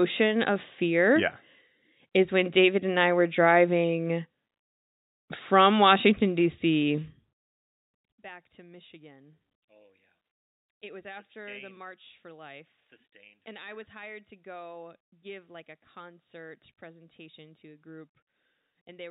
of fear, yeah. is when David and I were driving from Washington, D.C. back to Michigan. Oh, yeah. It was after Sustained. the March for Life. Sustained. And I was hired to go give like a concert presentation to a group, and they